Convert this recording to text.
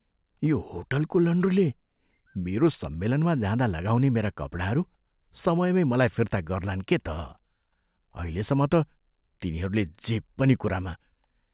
यो होटलको लन्ड्रीले मेरो सम्मेलनमा जाँदा लगाउने मेरा कपडाहरू समयमै मलाई फिर्ता गर्लान् के त। अहिलेसम्म त, तिनीहरूले जे पनि कुरामा